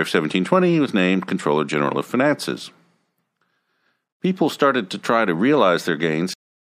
of 1720, he was named Controller General of Finances. People started to try to realize their gains and